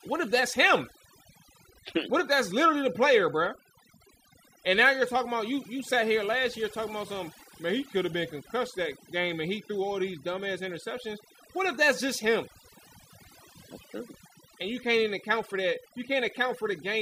what if that's him? what if that's literally the player, bro? And now you're talking about you. You sat here last year talking about some man. He could have been concussed that game, and he threw all these dumbass interceptions. What if that's just him? That's true. And you can't even account for that. You can't account for the game